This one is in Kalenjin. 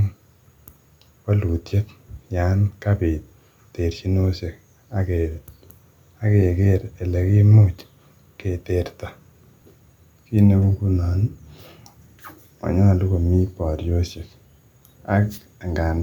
wolutiet yoon kabit terchinoshek akeker ele kimuch keterto kit neunoni monyolu komi borioshek ak ngandan